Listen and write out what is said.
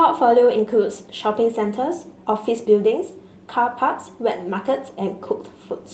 portfolio includes shopping centres office buildings car parks wet markets and cooked food